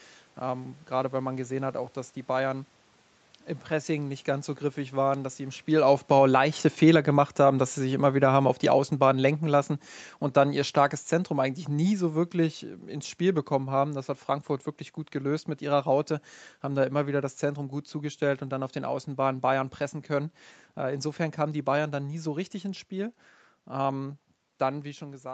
Ähm, Gerade weil man gesehen hat, auch dass die Bayern im Pressing nicht ganz so griffig waren, dass sie im Spielaufbau leichte Fehler gemacht haben, dass sie sich immer wieder haben auf die Außenbahn lenken lassen und dann ihr starkes Zentrum eigentlich nie so wirklich äh, ins Spiel bekommen haben. Das hat Frankfurt wirklich gut gelöst mit ihrer Raute, haben da immer wieder das Zentrum gut zugestellt und dann auf den Außenbahnen Bayern pressen können. Äh, insofern kamen die Bayern dann nie so richtig ins Spiel. Ähm, dann, wie schon